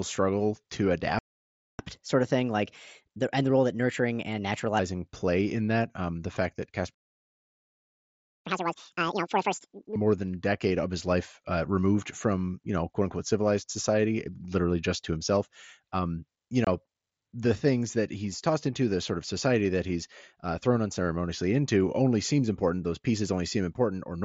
struggle to adapt, sort of thing. Like the, and the role that nurturing and naturalizing play in that. Um, the fact that Kaspar Hauser was, uh, you know, for the first more than decade of his life, uh, removed from you know quote unquote civilized society, literally just to himself. Um, you know, the things that he's tossed into the sort of society that he's uh, thrown unceremoniously into only seems important. Those pieces only seem important or